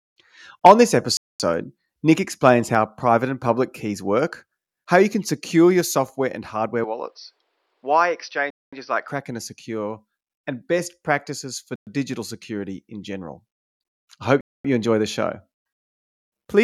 On this episode, Nick explains how private and public keys work, how you can secure your software and hardware wallets, why exchanges like Kraken are secure, and best practices for digital security in general. I hope you enjoy the show. Please